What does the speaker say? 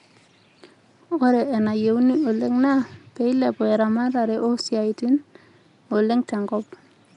Ore enayeieuni oleng naa peilepu eramate oo isiatin oleng te nkop